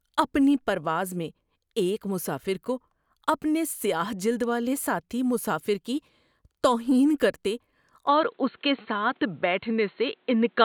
اپنی پرواز میں ایک مسافر کو اپنے سیاہ جلد والے ساتھی مسافر کی توہین کرتے اور اس کے ساتھ بیٹھنے سے انکار